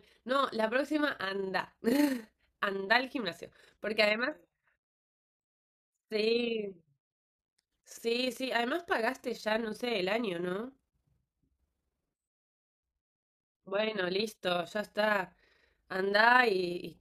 No, la próxima anda. Anda al gimnasio. Porque además, sí, sí, sí. Además pagaste ya, no sé, el año, ¿no? Bueno, listo, ya está. Anda y, y